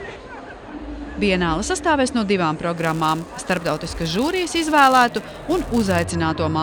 Bienāle sastāvēs no divām programmām – starptautiskas žūrijas izvēlētu un uzaicināto